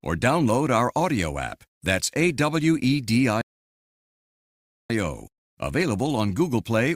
or download our audio app. That's A W E D I O. Available on Google Play